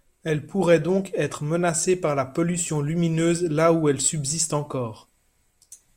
Elle pourrait donc être menacée par la pollution lumineuse là où elle subsiste encore.